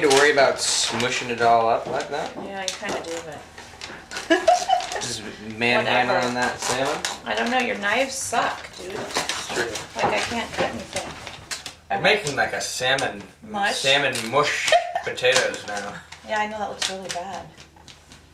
to worry about smooshing it all up like that? Yeah, I kind of do, but... Just manhandling that salmon? I don't know, your knives suck, dude. True. Like, I can't cut anything. I'm making like a salmon... Mush? Salmon mush potatoes now. Yeah, I know, that looks really bad.